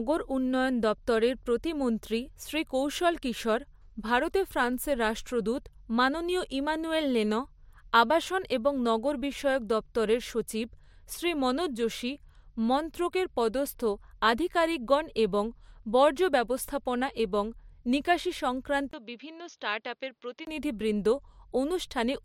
নগর উন্নয়ন দপ্তরের প্রতিমন্ত্রী শ্রী কৌশল কিশোর, ভারতে ফ্রান্সের রাষ্ট্রদূত মাননীয় ইমানুয়েল লেনঁ, আবাসন এবং নগর বিষয়ক দপ্তরের সচিব শ্রী মনোজ যোশী, মন্ত্রকের পদস্থ আধিকারিকগণ এবং বর্জ্য ব্যবস্থাপনা এবং নিকাশী সংক্রান্ত বিভিন্ন স্টার্টআপের প্রতিনিধিবৃন্দ অনুষ্ঠানে